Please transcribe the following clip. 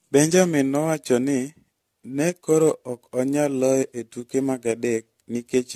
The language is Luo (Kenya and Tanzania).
Benjamin nowacho ni, "Ne koro ok onyal loye e tuk mar adek nikech